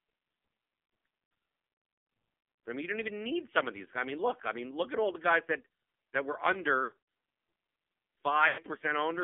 I mean, you don't even need some of these. I mean, look, I mean, look at all the guys that that were under five percent owned or